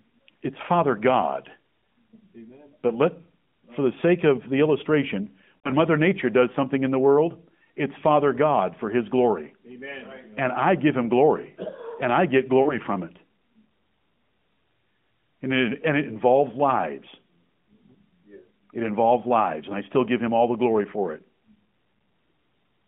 it's Father God. Amen. But let, for the sake of the illustration, Mother Nature does something in the world, it's Father God for His glory. Amen. And I give Him glory, and I get glory from it. And it, and it involves lives. It involves lives, and I still give him all the glory for it.